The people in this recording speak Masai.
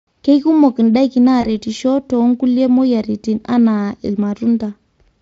keikumok ndaiki naretisho too nkulie moyiaritin anaa ilmatunda